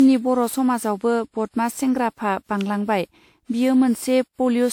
जोंनि बर समाजआवबो बदमास सेंग्राफा बांलांबाय बियो मोनसे पंलिउसन